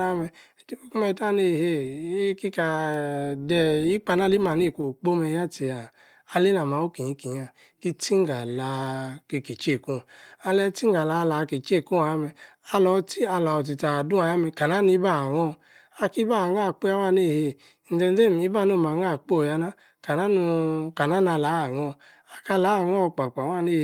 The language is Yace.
eti-bu-kumeh, eti-bua-eiheei, eei-kikaaah deh-ikpo-anab-ali-imimeh-ana, ikwu-kpo meh ya-tchi-yah aleina-ali-mawui-kinyi-kinyi yaah, ki-tchi-gan-laaah kiki-check oon alor-tchi-ganlaah alaki-check-oh ameh, alor-tchi-alor tchi-tchi adu-aya-meh, kana-nibi-aahnor? aki-ba-nhor-akpai-yah, wa-nei-eheei, nze-zeim ibi-anah oohmah na-kpoi yanah kana-nun kana-nalor ahnor? akalor ahnor kpa-kpa, wa-nei-eibeei